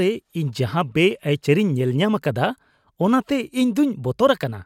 ᱤᱧ ᱡᱟᱦᱟᱸ ᱵᱮᱼᱟᱹᱤᱪᱟᱹᱨᱤᱧ ᱧᱮᱞᱧᱟᱢ ᱟᱠᱟᱫᱼᱟ, ᱚᱱᱟ ᱛᱮ ᱤᱧ ᱫᱚᱧ ᱵᱚᱛᱚᱨ ᱟᱠᱟᱱᱟ ᱾